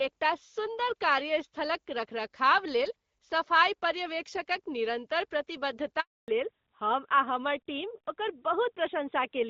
एकटा सुन्दर कार्यस्थलक रखरखावलेल सफाइ पर्यवेक्षकक निरन्तर प्रतिबद्धताक लेल हम आ हमर टीम ओकर बहुत प्रशन्सा